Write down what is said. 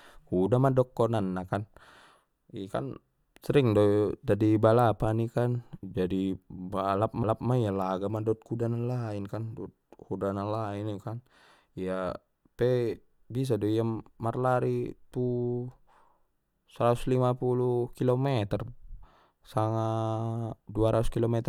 ma dokonanna kan, i kan sering do jadi balapani kan jadi balap ma ia laga ma dot kuda na lain kan dot kuda na lain i kan ia pe bisa dei ia marlari saras lima pulu kilometer sanga du ras k kilomoter